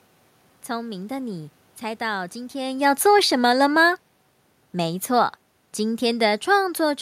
聪明的你，猜到今天要做什么了吗？没错，今天的创作主